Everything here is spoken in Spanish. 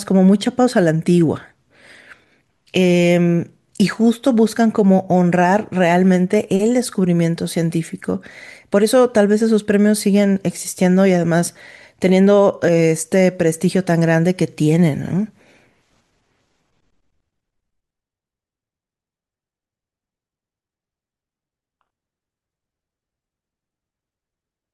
como muy chapados a la antigua. Em, y justo buscan como honrar realmente el descubrimiento científico. Por eso tal vez esos premios siguen existiendo y además teniendo eh, este prestigio tan grande que tienen, ¿no?